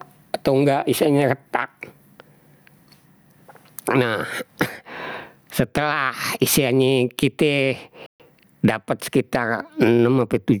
atau nggak istilahnye retak. Nah, setelah istilahnye kite dapet sekitar enem ape